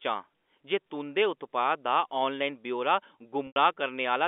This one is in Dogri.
च आं जे तुंʼदे उत्पाद दा आनलाइन ब्यौरा गुमराह् करने आह्‌ला